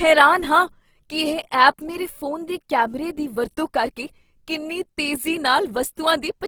ਹੈਰਾਨ ਹਾਂ ਕੀ ਇਹ ਐਪ ਮੇਰੇ ਫੋਨ ਦੇ ਕੈਮਰੇ ਦੀ ਵਰਤੋਂ ਕਰਕੇ ਕਿੰਨੀ ਤੇਜ਼ੀ ਨਾਲ ਵਸਤੂਆਂ ਦੀ